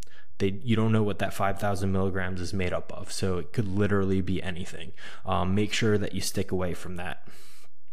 They, you don't know what that 5,000 milligrams is made up of. So, it could literally be anything. Um, make sure that you stick away from that.